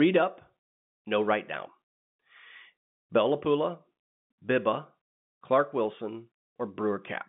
read up, no write down. Bella Pula, Biba, Clark Wilson, or brewer cap.